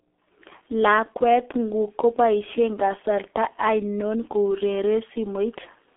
Lakwat nguk koboishen kasta ainon koureren simoit.